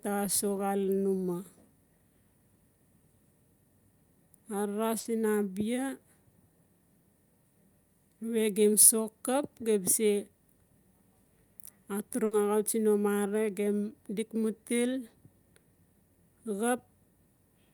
axa soxaa lan uma ara sin abia nawe gem sok xap ge bas se aturing axua tsi no mara gem dok mutil xap